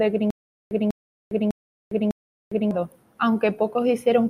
de aunque pocos hicieron